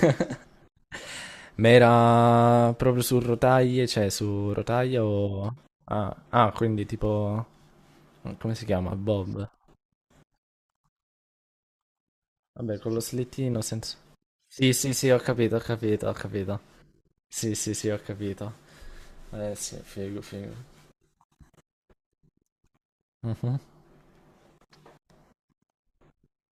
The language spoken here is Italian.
Ma era proprio su rotaie, cioè su rotaia o... Ah, ah, quindi tipo... Come si chiama? Bob. Vabbè, con lo slittino senza... Sì, sì, sì, ho capito, ho capito, ho capito. Sì, sì, sì, ho capito. Eh sì, figo, figo. Mhm,